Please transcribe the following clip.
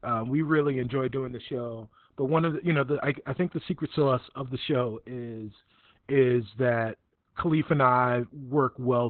Um, we really enjoy doing the show. But one of the, you know, the, I, I think the secret sauce of the show is is that Kahlief and I work well